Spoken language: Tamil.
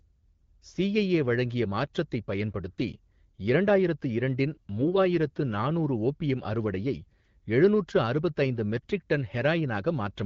சிஐஏ வழங்கிய மாற்றத்தைப் பயன்படுத்தி, இரண்டாயிரத்து இரண்டின் மூவாயிரத்து நானூறு ஓபியம் அறுவடையை எழுநூற்று அறுபத்து ஐந்து மெட்ரிக் டன் ஹெராயினாக மாற்ற